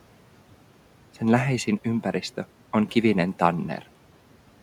Sen läheisin ympäristö on kivinen tanner,